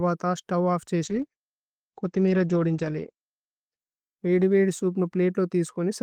തര്വത, സ്തവവ് ഛേശി, കോഥിമിര ജോദിന് ഛലേ ലി। വേദി വേദി സൂപ് നു പ്ലതേ ലോ തിസ്കോ നി